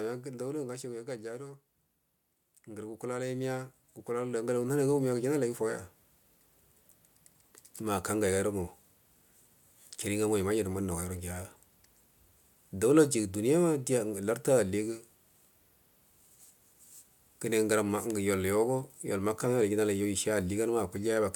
nga danla ngu gashagəyo galyado nguru gukulalai miya gukulalaidu angalagu nanagagu miya guginatai gufanya ma kangai gairo ngu chiri ngamuwai majai mannau gairo nya daulaci duuniyama di alli lartu alligə kəne ngəramma ngu yol yogo yol makka nga yol ijinalaijo ishe alligan akulya yaba